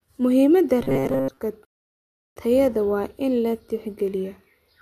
Muhiimadda heerarka tayada waa in la tixgeliyaa.